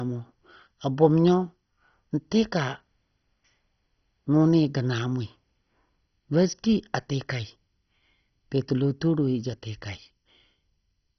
a bʊm nyo n tɨka nʊni gə na mɔi. Vasty a tɨkai betɔlɔ Toroi ja tɨkai,